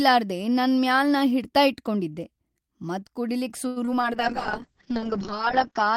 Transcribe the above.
ಕುಡಿಲಾರ್ದೆ ನನ್‌ ಮ್ಯಾಲ್‌ ನಾ ಹಿಡಿತ ಇಟ್ಕೊಂಡಿದ್ದೆ ಮತ್‌ ಕುಡಿಲಿಕ್ಕಿ ಸುರು ಮಾಡ್ದಾಗ ನಂಗ ಭಾಳ ಕಾಲ್